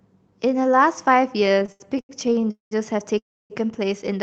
in the last five years big changes have taken place in the